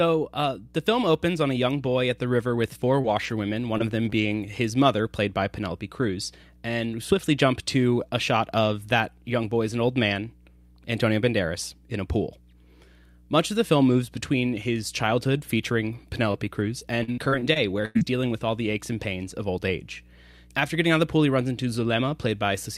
so uh, the film opens on a young boy at the river with four washerwomen, one of them being his mother, played by Penelope Cruz, and swiftly jump to a shot of that young boy as an old man, Antonio Banderas, in a pool. Much of the film moves between his childhood, featuring Penelope Cruz, and current day, where he's dealing with all the aches and pains of old age. After getting out of the pool, he runs into Zulema, played by Cecilia